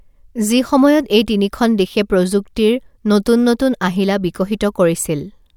যিসময়ত এই তিনিখন দেশে প্ৰযুক্তিৰ নতুন নতুন আহিলা বিকশিত কৰিছিল